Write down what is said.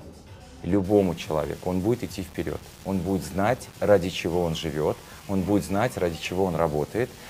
любому человеку, он будет идти вперед, он будет знать, ради чего он живет, он будет знать, ради чего он работает,